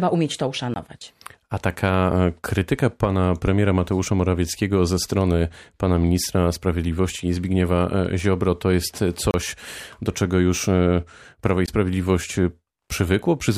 umieć to uszanować. A taka e, krytyka pana premiera Mateusza Morawieckiego ze strony pana ministra sprawiedliwości Zbigniewa e, Ziobro to jest coś, do czego już e, Prawo i Sprawiedliwość przywykło,